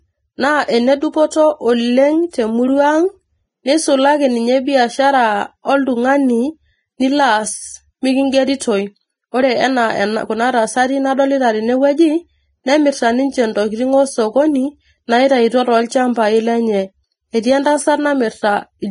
naa ene dupoto oleng' te murrua ang' nisulaki ninye biashara oltung'ani nilo aas meking'eritoi. Ore kuna tasati nadolita tene wueji nemirita ninje ntokitin osokoni naitayutuo tolchambai lenye. Etii entasat namirrita